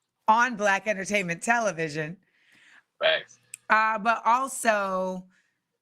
on Black entertainment television. Thanks. Uh, but also